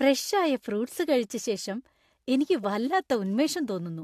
Fresh ആയ fruits കഴിച്ച ശേഷം എനിക്ക് വല്ലാത്ത ഉന്മേഷം തോന്നുന്നു.